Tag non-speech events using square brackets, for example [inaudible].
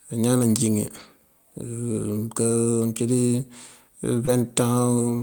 Á ñaan najín ngí [hesitation] mëncí dí ventaŋ